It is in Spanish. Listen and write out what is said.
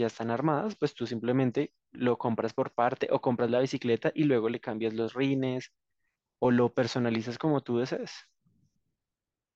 ya están armadas, pues tú simplemente lo compras por parte o compras la bicicleta y luego le cambias los rines o lo personalizas como tú desees.